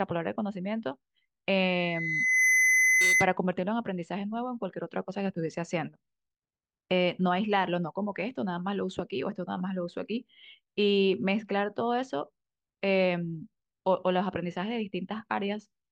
extrapolar el conocimiento eh, eh, para convertirlo en aprendizaje nuevo en cualquier otra cosa que estuviese haciendo eh, no aislarlo, no como que esto nada más lo uso aquí o esto nada más lo uso aquí, y mezclar todo eso eh, o, o los aprendizajes de distintas áreas